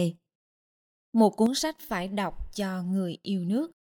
Một cuốn sách phải đọc cho người yêu nước,